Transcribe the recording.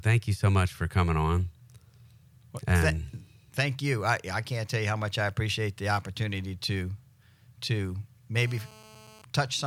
thank you so much for coming on. And thank you. I, I can't tell you how much I appreciate the opportunity to to maybe touch